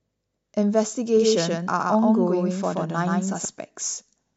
investigation are ongoing for the nine suspects